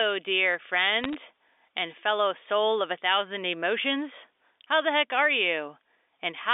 dear friend and fellow soul of a thousand emotions. How the heck are you? And